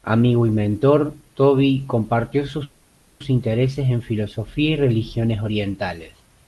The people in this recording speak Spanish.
Amigo y mentor, Tobey compartió sus intereses en filosofía y religiones orientales.